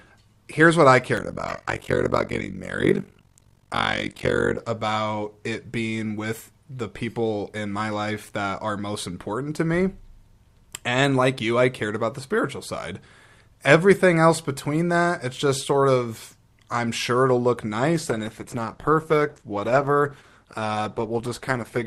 Here's what I cared about. I cared about getting married. I cared about it being with the people in my life that are most important to me. And like you, I cared about the spiritual side. Everything else between that, it's just sort of, I'm sure it'll look nice. And if it's not perfect, whatever. Uh, but we'll just kind of figure